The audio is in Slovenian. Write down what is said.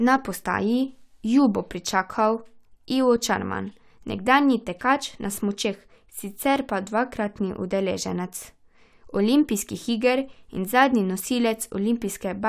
Na postaji ju bo pričakal Ivo Čarman, nekdanji tekač na smučeh, sicer pa dvakratni udeleženec olimpijskih iger in zadnji nosilec olimpijske